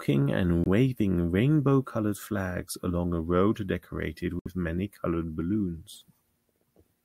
walking and waving rainbow colored flags along a road decorated with many colored balloons